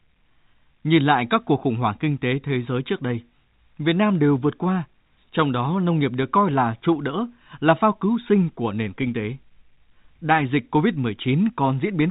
Nhìn lại các cuộc khủng hoảng kinh tế thế giới trước đây, Việt Nam đều vượt qua, trong đó nông nghiệp được coi là trụ đỡ, là phao cứu sinh của nền kinh tế. Đại dịch COVID-19 còn diễn biến